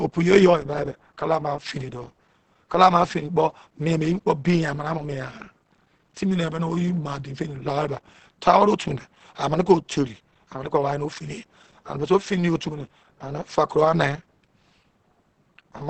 o pu ye yo emu gba de kala ama emu fini dou kala ama fini kpo me mi ye kpo bi yan mira me mienghan timi ne emene oyi ma dain fini laha ba taro otu ne amene ke teri amene ke wi fini ane me se fini otu me ne fa koro ane ama